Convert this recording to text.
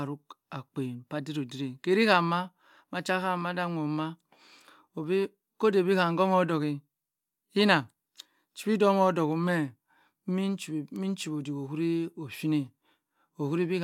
aruck akpien pha dirodriek kari ham mah macham nam maddah woh mah obi ko deh bi kham chumodieh yina, chwi omuduhum meh nmi chiwi iddy okhuri oshimi okhurubi